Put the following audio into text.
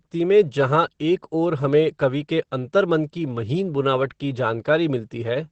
में जहाँ, एक ओर हमें, कवि के अन्तर्मन की महीन बुनावट की जानकारी मिलती है